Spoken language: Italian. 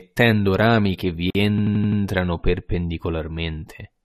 emettendo rami che vi entrano perpendicolarmente.